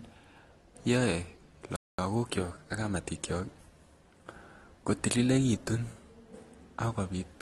yoe logokyok ak kamatiyok kotililekitun ako